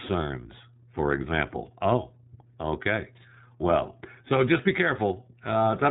concerns, for example. Oh, okay. Well, so just be careful. Uh, it's up